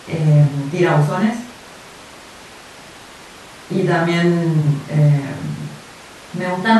eh, tirabuzones. Y también eh, me gustan